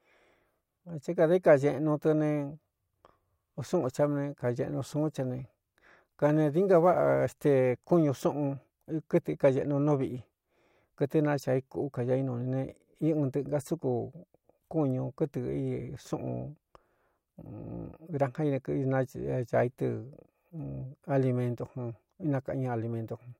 Té kādé kañeꞌnu dɨ ne súꞌun chá ne kañeꞌnu suún chá ne kane dií nga váꞌa xte kúñū súꞌun kɨtɨkañeꞌnu nú viꞌi kɨtɨ nacāí kūꞌú kaña í nuni ne íꞌun ntɨꞌnga súku kúñū kɨtɨ i súꞌun granja inña í tɨ alimentujn inakaꞌ ñɨ alimentu